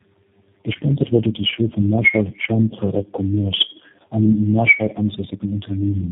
Gesponsert wurde die Show von "Marshall Chambre of Commerce", einem in Marshall ansässigen Unternehmen.